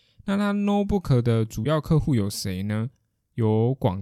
那它 notebook 的主要客户有谁呢？有广